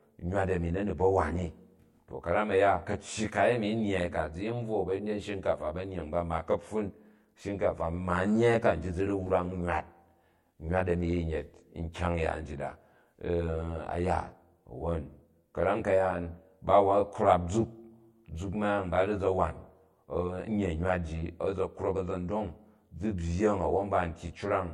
nywat ami nani ba wan ni. To karam a̱ya ka̱cyi ka a̱yemi nnyyai ka zi yin bvwa ba̱nyet shinkafa ba̱nyying ba ma ka̱pfun shinkafa ma nnyyai ka nji zi ru̱ wrang nywat nywat a̱ni yin yet nkyang-ya njit a a ya awwon ka̱ram ka̱yaan, ba kwrap zuk, zuk myang ba ru̱ za wan nye nywat ji, a̱za̱ krok a̱za̱ndong, zi byyen awwon ba n tyyi cwrang